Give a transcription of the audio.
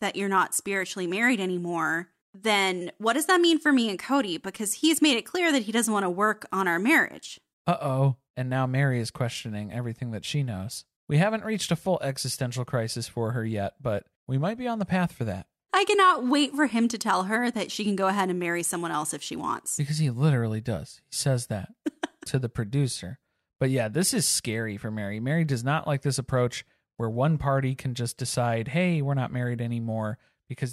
that you're not spiritually married anymore, then what does that mean for me and Cody? Because he's made it clear that he doesn't want to work on our marriage. Uh oh and now Mary is questioning everything that she knows. We haven't reached a full existential crisis for her yet, but we might be on the path for that. I cannot wait for him to tell her that she can go ahead and marry someone else if she wants. Because he literally does. He says that to the producer. But yeah, this is scary for Mary. Mary does not like this approach where one party can just decide, hey, we're not married anymore, because